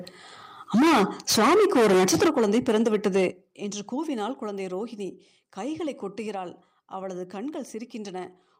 அம்மா சுவாமிக்கு ஒரு நட்சத்திர குழந்தை பிறந்து விட்டது என்று கூவினாள் குழந்தை ரோஹிணி கைகளை கொட்டுகிறாள் அவளது கண்கள் சிரிக்கின்றன